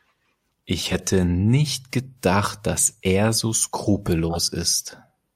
Ich hätte nicht gedacht, dass er so skrupellos ist.